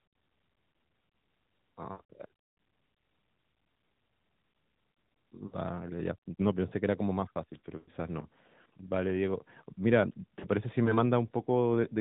Vale, ya. No pensé que era como más fácil, pero quizás no. Vale, Diego. Mira, ¿te parece si me manda un poco de, de